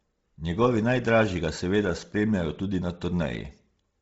Njegovi najdražji ga seveda spremljajo tudi na turneji.